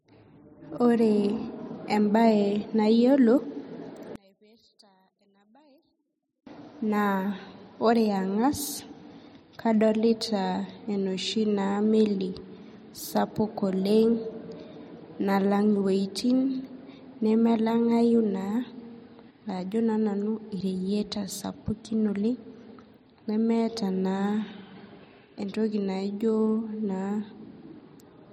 Ore embae nayilo naipirta ena bae na ore angas kadolta enoshi meli sapuk nalang wueutin nemelangau na ajo na nanu reyieta sapukin nemelangai nemeeta na entoki naijo